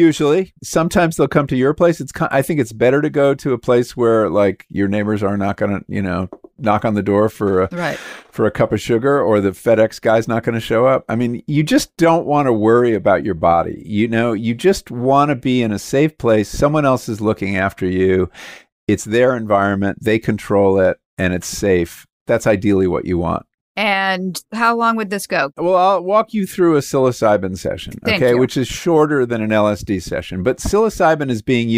Usually, sometimes they'll come to your place. It's I think it's better to go to a place where like your neighbors are not going to, you know, knock on the door for a, right. for a cup of sugar or the FedEx guy's not going to show up. I mean, you just don't want to worry about your body. You know, you just want to be in a safe place. Someone else is looking after you it's their environment, they control it, and it's safe. That's ideally what you want. And how long would this go? Well, I'll walk you through a psilocybin session, Thank okay, you. which is shorter than an LSD session. But psilocybin is being